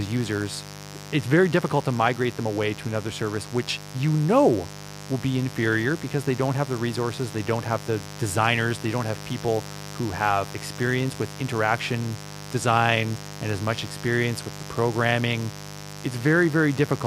users, it's very difficult to migrate them away to another service, which you know will be inferior because they don't have the resources, they don't have the designers, they don't have people who have experience with interaction design and as much experience with the programming. It's very, very difficult